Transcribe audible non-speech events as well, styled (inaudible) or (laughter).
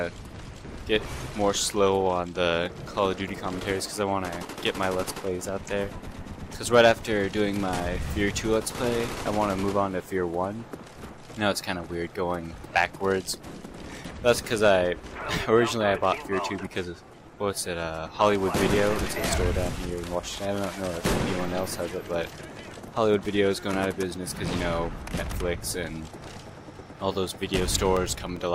get more slow on the Call of Duty commentaries because I want to get my Let's Plays out there. Because right after doing my Fear 2 Let's Play, I want to move on to Fear 1. Now it's kind of weird going backwards. That's because I, (laughs) originally I bought Fear 2 because of, what's it, A uh, Hollywood Video. It's a store down here in Washington. I don't know if anyone else has it, but Hollywood Video is going out of business because, you know, Netflix and all those video stores come to